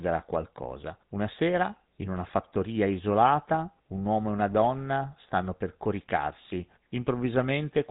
qualcosa. Una sera, in una fattoria isolata, un uomo e una donna stanno per coricarsi. Improvvisamente